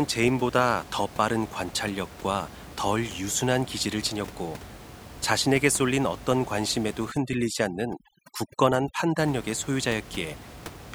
제인보다 더 빠른 관찰력과 덜 유순한 기질을 지녔고 자신에게 쏠린 어떤 관심에도 흔들리지 않는 굳건한 판단력의 소유자였기에